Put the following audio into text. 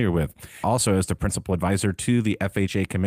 with. also as the principal advisor to the FHA